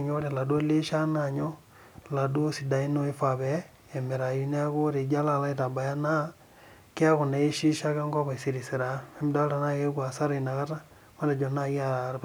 naa ore laduo liishaa naa laduo sidain omirau neeku elelek ijo alo aitabaya naa keeku naa ishiishaka enkop aisirisiraa .Emidol naa ajo keeku asara inakata. Matejo mpoosho